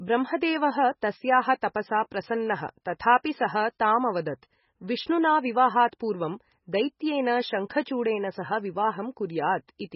ब्रह्मदेवः तस्याः तपसा प्रसन्नः तथापि सः तामवदत्, विष्णुना विवाहात् पूर्वं दैत्येन शङ्खचूडेन सह विवाहं कुर्याद् इति।